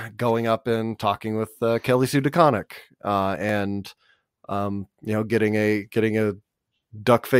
then going up and talking with uh, Kelly Sue DeConnick, uh, and um, you know, getting a getting a duck